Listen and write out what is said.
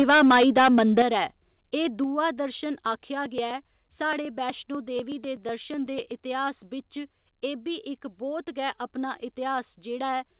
देवा माई दा मंदर ऐ एह् दूआ दर्शन आखेआ गेआ ऐ साढ़े बैश्नों देवी दे दर्शन दे इतेहास बिच्च एह् बी इक बहुत गै अपना इतेहास जेह्ड़ा